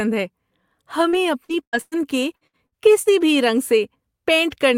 ہے۔ ہمیں اپنی پسند کے کسی بھی رنگ سے پینٹ کرنے